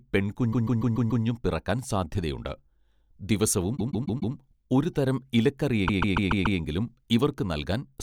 പെൺകുഞ്ഞും പിറക്കാൻ സാധ്യതയുണ്ട് ദിവസവും ഒരുതരം ഇലക്കറിയെങ്കിലും ഇവർക്കു നൽകാൻ